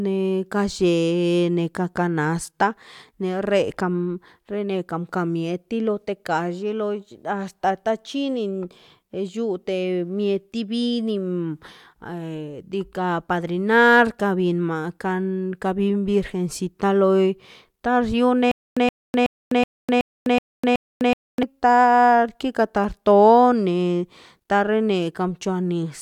ne ka llet neka kanasta ne rekan ne rekan ka mieti teka llu loi hasta ta chinin llute mi minim ei diika' padrinar makan ka bin virgen si ta loi tar llio nei ta lorta kika karto o ne rene kam c̱hua nis